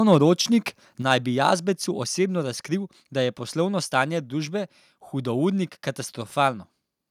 Ročnik naj bi Jazbecu osebno razkril, da je poslovno stanje družbe Hudournik katastrofalno.